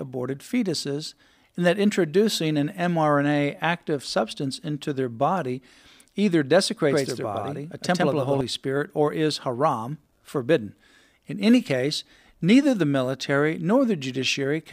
aborted fetuses, and that introducing an mRNA active substance into their body either desecrates their body, a temple of the Holy Spirit, or is haram, forbidden. In any case, neither the military nor the judiciary